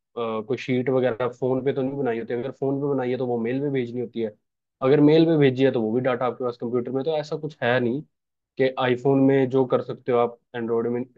कोई शीट वगैरह फोन पे तो नहीं बनाई होती अगर फोन पे बनाई है तो वो मेल में भेजनी होती है अगर मेल में भेजी है तो वो भी डाटा आपके पास कंप्यूटर में तो ऐसा कुछ है नहीं कि आईफोन में जो कर सकते हो आप एंड्रॉयड में